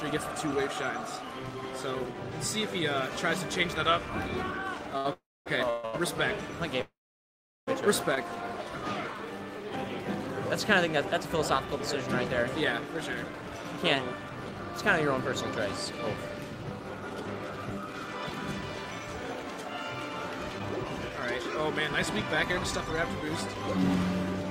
he gets the two wave shines. So let's see if he uh, tries to change that up. Okay, oh. respect. I gave it to Respect. Him. That's kind of thing that that's a philosophical decision right there. Yeah, for sure. You can't. It's kind of your own personal choice. Oh. Alright. Oh man, nice weak back air to stuff the Raptor Boost.